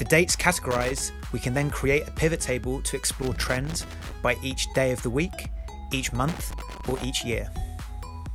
the dates categorized, we can then create a pivot table to explore trends by each day of the week, each month, or each year.